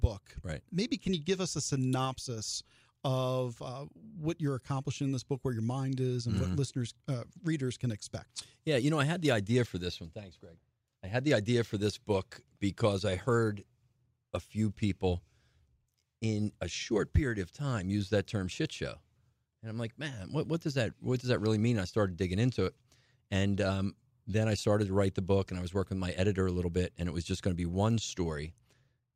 book, right. maybe can you give us a synopsis of uh, what you're accomplishing in this book, where your mind is, and mm-hmm. what listeners, uh, readers can expect. Yeah, you know, I had the idea for this one. Thanks, Greg. I had the idea for this book because I heard a few people in a short period of time use that term shit show. And I'm like, man, what, what does that what does that really mean? I started digging into it. And um, then I started to write the book and I was working with my editor a little bit and it was just going to be one story